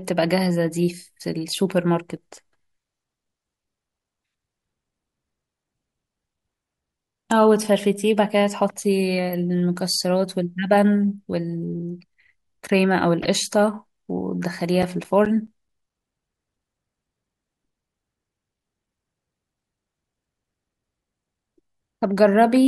بتبقى جاهزه دي في السوبر ماركت اه وتفرفتيه بعد كده تحطي المكسرات واللبن والكريمة أو القشطة وتدخليها في الفرن طب جربي